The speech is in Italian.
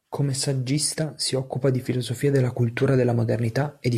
Come saggista, si occupa di filosofia della cultura della modernità e di